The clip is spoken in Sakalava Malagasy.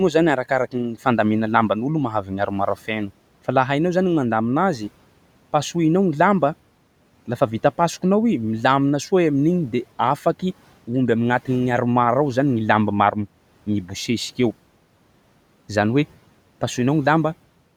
moa zany arakaraky ny fandamina lamban'olo mahavy ny armoara feno fa laha hainao zany mandamina azy pasohinao ny lamba, lafa vita pasokinao i, milamina soa i amin'igny de afaky omby agnatin'ny armoara ao zany ny lamba maro mibosesika eo. Zany hoe pasohinao gny lamba